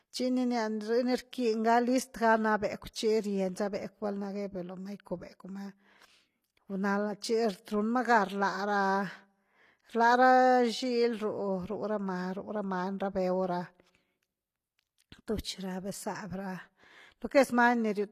Chini niaa’ r-ni r>kiniga list ga na beku’ chi rien za beku’ valna gebiuu’ looma gykubeku’ma gunal, chi runma gan rlaraa’-rlaraa’ xili ru ru raama-ramaany ra beeu, ra túchi, ra beezâby ra lo que es maany ni